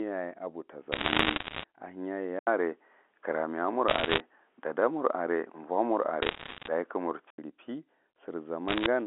meyaye a buta zaman ne ahenya yayay are lkiramiya mur are, dada mur are vo mur are dachi kamur chriripe sir zaman gan